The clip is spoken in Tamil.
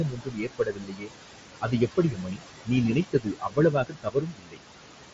ஒன்றும் ஏற்படவில்லையே அது எப்படி அம்மணி நீ நினைத்தது அவ்வளவாகத் தவறும் இல்லை.